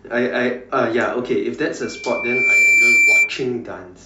I I ah ya okay if that's a sport then I enjoy watching dance